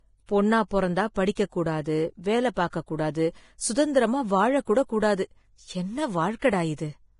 பொண்ணா பொறந்தா படிக்க கூடாது, வேல பாக்க கூடாது, சுதந்திரமா வாழ கூடக் கூடாது, என்ன வாழ்க்கடா இது!